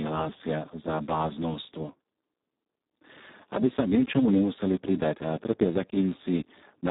vyhlásia za bláznostvo. Aby sa k ničomu nemuseli pridať a trpia za kýmsi